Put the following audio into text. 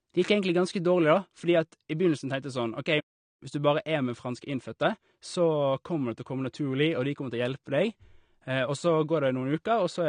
Det gikk egentlig ganske dårlig, da, fordi at i begynnelsen tenkte jeg sånn OK hvis du bare er med franske innfødte, så kommer det til å komme naturlig, og de kommer til å hjelpe deg, og så går det noen uker, og så